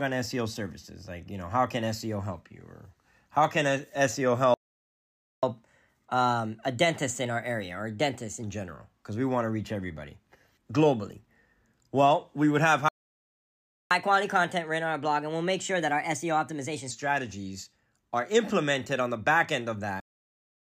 on SEO services, like, you know, how can SEO help you? Or how can SEO help um, a dentist in our area or a dentist in general? because we want to reach everybody globally. Well, we would have high quality content written on our blog, and we'll make sure that our SEO optimization strategies are implemented on the back end of that